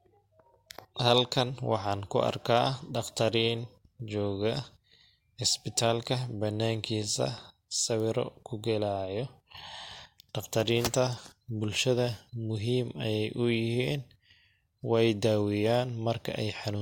Halkan waxaan ku arkaa dhaqtariin jooga isbitaalka banaan kiisa ,sawiro ku galaayo ,dhaqtariinta bulshada muhiim ay u yihiin ,weey daaweyaan marka ay